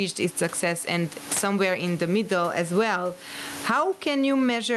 reached its success and somewhere in the middle as well. How can you measure